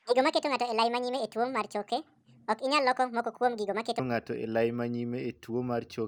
Gigo maketo ng'ato e lai ma nyime e tuo mar choke. Ok inyal loko moko kuom gigo ma keto ng'ato e lai ma nyime e tuo mar choke